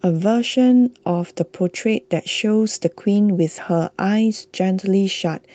A version of the portrait that shows the queen with her eyes gently shut